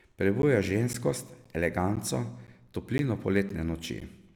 Prebuja ženskost, eleganco, toplino poletne noči.